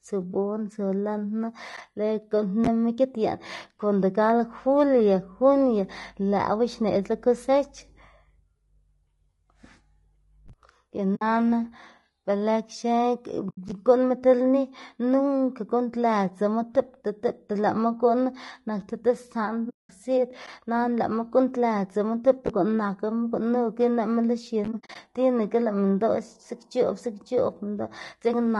tsu bon tsu lën knu lego guꞌnnpnima git yeꞌn konda gal julio, junio lëꞌwu xneꞌdzla kosech y nana be lëkxe guꞌnnma ti lni nunca guꞌnntlëdzdama tipta tipta lëꞌma guꞌnnu nak te desand ziꞌd nana lëꞌma guꞌnntlëdzdamu tipta guꞌn naklama gunuka ineꞌma lo x̱inma tiene que lëꞌ minndoꞌ zikc̲h̲oꞌb zikc̲h̲oꞌb minndoꞌ dzekna